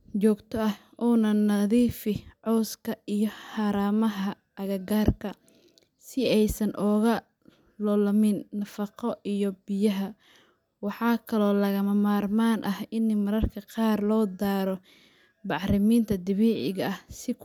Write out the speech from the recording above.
inaadan biyaha ku badin si aanay xididadu u qudhmin. Markuu geedku bilaabo koritaan joogto ah, si joogto ah uga nadiifi cawska iyo haramaha agagaarka, si aysan uga loolamin nafaqada iyo biyaha. Waxaa kaloo lagama maarmaan ah in mararka qaar loo daro bacriminta dabiiciga ah si